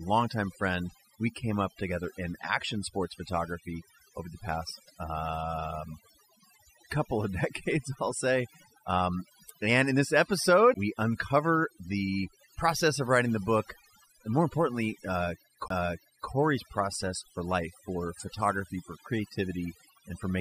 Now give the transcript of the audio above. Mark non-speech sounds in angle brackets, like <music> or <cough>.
longtime friend. We came up together in action sports photography over the past um, couple of <laughs> decades, I'll say. Um, and in this episode, we uncover the process of writing the book and more importantly, uh, Corey's process for life, for photography, for creativity, and for